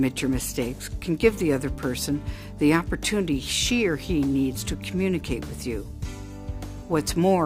admit your mistakes can give the other person the opportunity she or he needs to communicate with you. What's more,